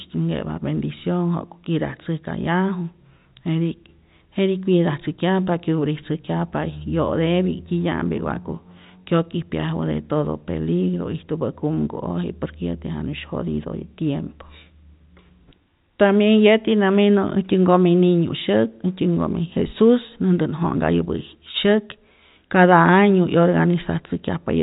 nke'pa bendicionh ja'ku cuidatzäjkayaju jetij, jetij cuidatzäjkyajpa, cubritzäjkyajpa yo'tepi'k titya'mpi'k, wa'ku kyokijpyaju de todo peligro ijtupä kumku'oji por que yäti janu'sy jodido yä tiempo, tambien yäti nä minu äjtyä nkomi ninyu' syäk, äjtyä nkomi jesús, nantänh jo'nkayupä' syäk, cada año 'yorganizatzäjkyajpa